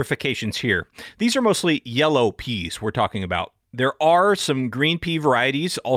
clarifications here. These are mostly yellow peas we're talking about. There are some green pea varieties